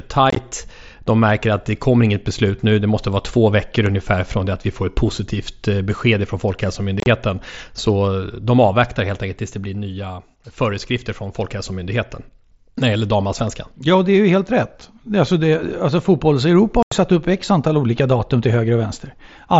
tight de märker att det kommer inget beslut nu. Det måste vara två veckor ungefär från det att vi får ett positivt eh, besked från Folkhälsomyndigheten. Så eh, de avvaktar helt enkelt tills det blir nya föreskrifter från Folkhälsomyndigheten. När det gäller damallsvenskan. Ja, det är ju helt rätt. Alltså, det, alltså fotbolls-Europa har satt upp x antal olika datum till höger och vänster.